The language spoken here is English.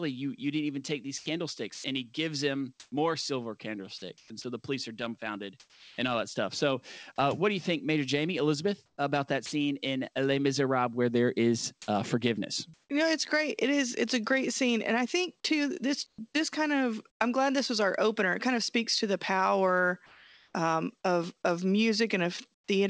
you you didn't even take these candlesticks. And he gives him more silver candlesticks. And so the police are dumbfounded and all that stuff. So uh, what do you think, Major Jamie, Elizabeth, about that scene in Les Miserables where there is uh, forgiveness? No, it's great. It is. It's a great scene, and I think too this this kind of. I'm glad this was our opener. It kind of speaks to the power um, of of music and of theater